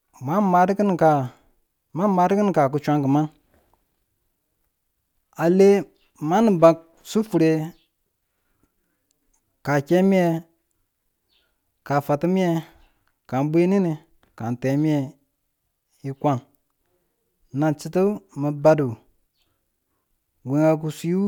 man maduki̱ka sufure ka kemiye kaan fwatimiwe kaan bwenine kaan temiye yikwan nanchutuwu n badu we a kiswiwu